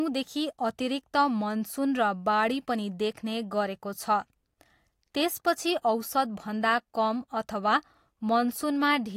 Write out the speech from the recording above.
वर्षौँदेखि अतिरिक्त मनसुन र बाढी पनि देख्ने गरेको छ, त्यसपछि औसतभन्दा कम अथवा मनसुनमा